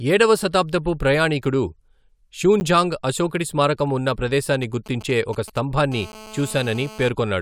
ఏడవ శతాబ్దపు ప్రయాణీకుడు షూన్జాంగ్ అశోకుడి స్మారకం ఉన్న ప్రదేశాన్ని గుర్తించే ఒక స్తంభాన్ని చూశానని పేర్కొన్నాడు.